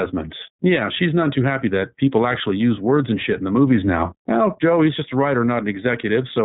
Desmond. Yeah, she's none too happy that people actually use words and shit in the movies now. Well, Joe, he's just a writer, not an executive, so